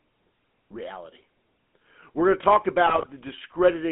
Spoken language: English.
Reality. We're going to talk about the discrediting